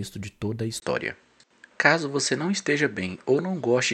de toda a história. Caso você não esteja bem ou não goste